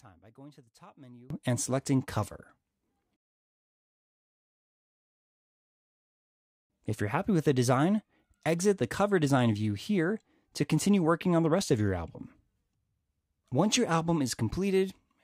time by going to the top menu and selecting Cover. If you're happy with the design, exit the cover design view here to continue working on the rest of your album. Once your album is completed,